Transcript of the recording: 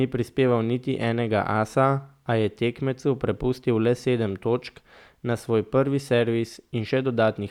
prispeval niti enega asa, a je tekmecu prepustil le sedem točk na svoj prvi servis in še dodatnih